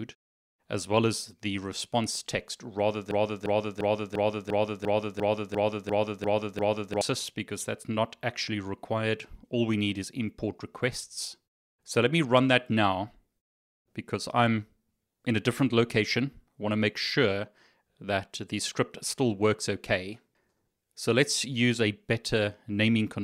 as well as the response text rather than sys because that's not actually required. All we need is import requests. So let me run that now because I'm in a different location. I want to make sure that the script still works okay. So let's use a better naming